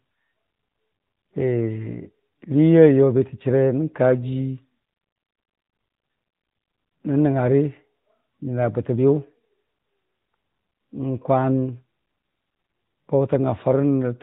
lii yai yobi yə dərei nənkajii nən nəng ngari nyəra bətəbiyʊ n'kwan baʊ tang a fartən